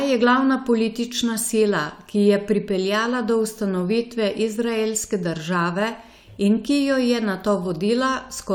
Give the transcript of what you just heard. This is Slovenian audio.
je glavna politična sila, ki je pripeljala do ustanovitve Izraelske države in ki jo je nato vodila